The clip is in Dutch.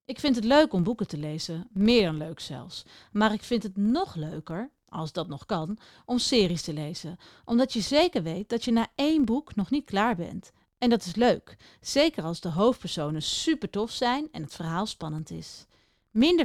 Ik vind het leuk om boeken te lezen, meer dan leuk zelfs. Maar ik vind het nog leuker, als dat nog kan, om series te lezen. Omdat je zeker weet dat je na één boek nog niet klaar bent. En dat is leuk, zeker als de hoofdpersonen super tof zijn en het verhaal spannend is. Minder